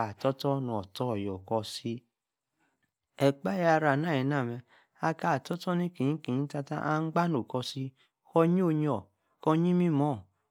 Stor mu stor-yoo, ki laah. Ekpayari-anaa-ali-namee, akor kaa stor-nikinyi kinyı-taraa, agba norko sí koo-yie oyio-koo yio mimos,